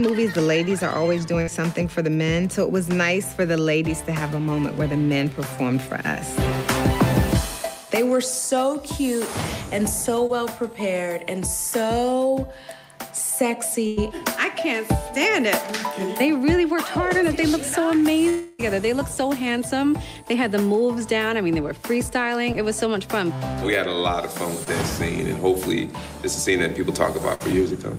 movies, the ladies are always doing something for the men, so it was nice for the ladies to have a moment where the men performed for us. They were so cute and so well prepared and so sexy. I can't stand it. They really worked hard on it. They looked so amazing together. They looked so handsome. They had the moves down. I mean, they were freestyling. It was so much fun. We had a lot of fun with that scene, and hopefully, it's a scene that people talk about for years to come.